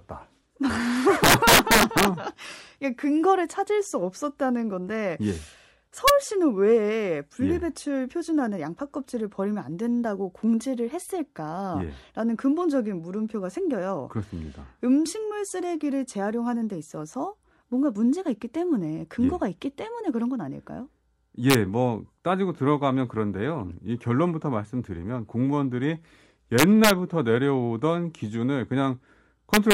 없었다. 근거를 찾을 수 없었다는 건데. 예. 서울시는 왜 분리배출 예. 표준화는 양파 껍질을 버리면 안 된다고 공지를 했을까라는 예. 근본적인 물음표가 생겨요. 그렇습니다. 음식물 쓰레기를 재활용하는 데 있어서 뭔가 문제가 있기 때문에 근거가 예. 있기 때문에 그런 건 아닐까요? 예, 뭐 따지고 들어가면 그런데요. 이 결론부터 말씀드리면 공무원들이 옛날부터 내려오던 기준을 그냥 컨트롤